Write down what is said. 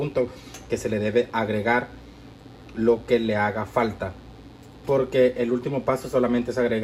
punto que se le debe agregar lo que le haga falta. Porque el último paso solamente es agregar